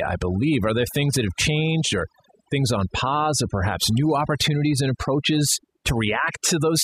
I believe. Are there things that have changed or things on pause or perhaps new opportunities and approaches to react to those